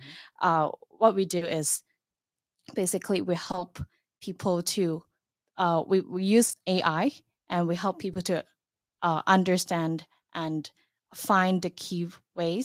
mm-hmm. uh, what we do is basically we help people to uh, we, we use AI and we help people to uh, understand and find the key ways